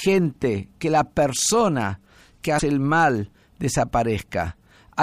gente, que la persona que hace el mal desaparezca.